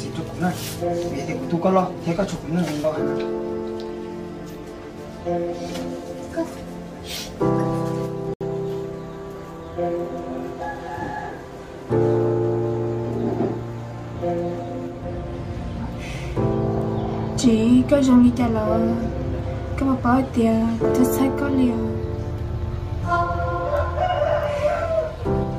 gì cho cũng này thì cũng tôi có lo thế các chủ cũng là lo Thank you. chỉ có dùng đi trả lời có bà bảo tiền thật sai có liều